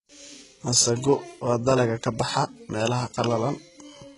masago waa dalagga ka baxa meelaha qallalan.